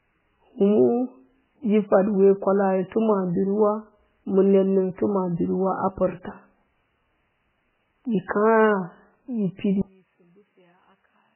humu yi fad wee kwalaarito maabiriwa ma nebneb to maabiriwa a pərta. Yi káá yi se mbəseyaa a kaara.